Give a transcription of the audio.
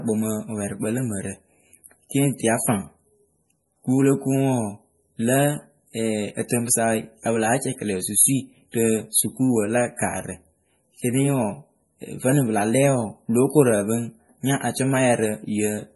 mɨ wɨpɛɛrɩkpǝ lǝ mǝrǝ kɩyɩŋ tɨ ya faŋ wu wɨ lo kuŋ wɔɔ lǝ̌ ǝtɨŋpɨsa ya pɨ la cɛkɛlɛ susui rɨ sukuwǝ la gaarǝ kɩnɩ ɔŋ vǝnɨŋ pɨ la lɛ wɔɔ pɨ lo korǝ pɨŋ amɨnya acɔma rɨ yɨ